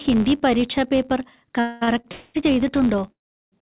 ഹിന്ദി പരീക്ഷാ paper correct ചെയ്തിട്ടുണ്ടോ?